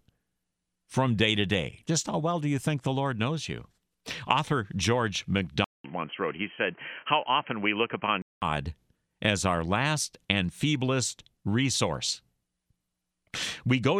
from day to day? Just how well do you think the Lord knows you? Author George MacDonald once wrote, he said, How often we look upon God as our last and feeblest resource. We go